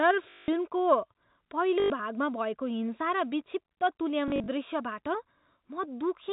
horror फिल्मको पहिलो भागमा भएको हिंसा र विक्षिप्त तुल्याउने दृश्यबाट म दुखी